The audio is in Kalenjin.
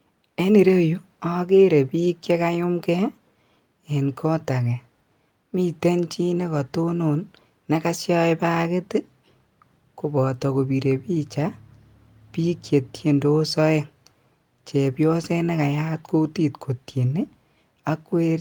En ireyuu okeree biik chekayumng'ee en koot akee, miten chii nekatonon nekashach bakiit ii koboto kobiree picha biik chetiendos oeng, chebioset nekayat kutit kotieni ak werto